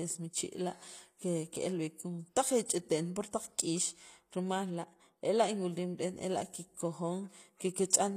ismichi la que kelb'iik jun tak' e chateen pur tak' k'iix rimal la ela in wiliim reen ela ki kojoon ki kich'an